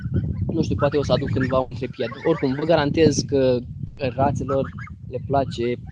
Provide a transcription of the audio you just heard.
nu știu, poate o să aduc cândva un trepied. Oricum, vă garantez că raților le place